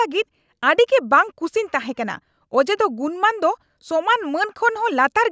ᱞᱟᱹᱜᱤᱫ ᱟᱹᱰᱤ ᱜᱤ ᱵᱟᱝ ᱠᱩᱥᱤᱧ ᱛᱟᱸᱦᱮ ᱠᱟᱱᱟ ᱚᱡᱮ ᱫᱚ ᱜᱩᱱᱢᱟᱱ ᱫᱚ ᱥᱚᱢᱟᱱ ᱢᱟᱹᱱ ᱠᱷᱚᱱ ᱦᱚᱸ ᱞᱟᱛᱟᱨ